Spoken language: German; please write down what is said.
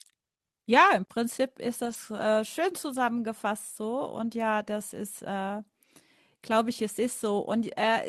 Ja, im Prinzip ist das, äh, schön zusammengefasst so und ja, das ist, äh, glaube ich es ist so. Und, äh,